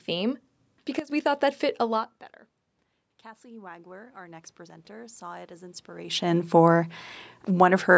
theme, because we thought that fit a lot better. Cassie Wagler, our next presenter, saw it as inspiration for one of